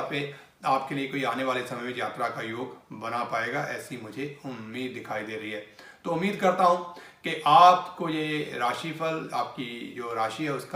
पर आपके लिए कोई आने वाले समय में यात्रा का योग बना पाएगा ऐसी मुझे उम्मीद दिखाई दे रही है तो उम्मीद करता हूँ कि आपको ये राशिफल आपकी जो राशि है उसका